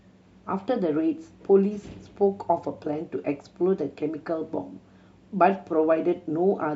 after the raids police spoke of a plan to explode a chemical bomb but provided no other